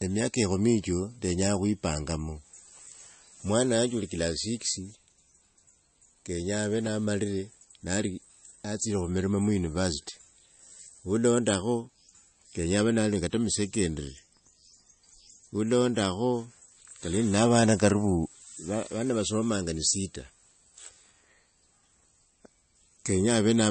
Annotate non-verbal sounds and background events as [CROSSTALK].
Emiaka ekhumi echo nenya khwipangamo mwana [NOISE] wanje uli class sikisi kenya ave namarire nali natsile khumilimo university, ulondakho kenye ave nali kate musecondary ulondakhu nave indi na [NOISE] vana karibuu vana vasomanga ni sita, kenya ave